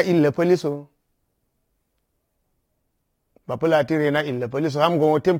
ilga paliso bapalati rena ilga paliso sam gonwo ten